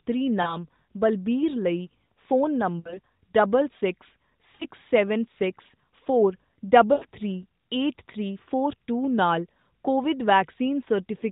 ਨਾਮ ਬਲਬੀਰ ਲਈ phone number double six seven six four double three eight three four two ਨਾਲ Covid vaccine certificate